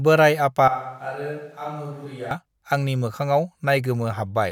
बोराय आपा आरो आमो बुरैया आंनि मोखाङाव नाइगोमोहाबबाय